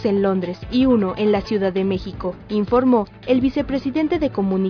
en Londres y uno en la Ciudad de México, informó el vicepresidente de